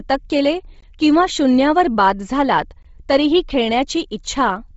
केले किंवा शुन्यावर बाद झालात तरीही खेळण्याची इच्छा